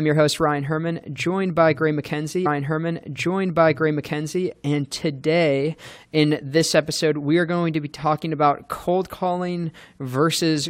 your host, Ryan Herman, joined by Gray McKenzie. And today, in this episode, we are going to be talking about cold calling versus